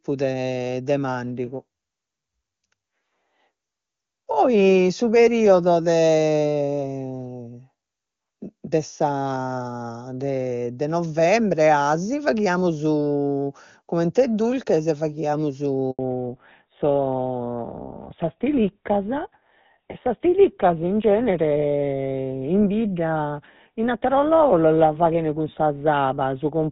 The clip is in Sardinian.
de de mandigu, poi su periodo de de sa de de novembre, 'asi faghiamus comente dulches faghiamus sos sas tiliccas, sas tiliccas in genere in bidda, in atteros logos, la la faghen cun sa saba, su